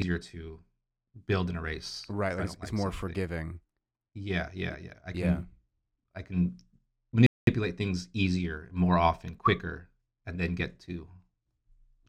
easier to build and erase. Right. Like it's, like more something. forgiving. Yeah. Yeah. Yeah. I can, yeah. I can manipulate things easier, more often, quicker, and then get to